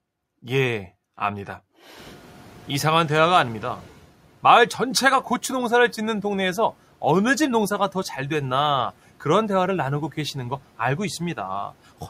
예, 압니다. 이상한 대화가 아닙니다. 마을 전체가 고추 농사를 짓는 동네에서 어느 집 농사가 더 잘 됐나 그런 대화를 나누고 계시는 거 알고 있습니다.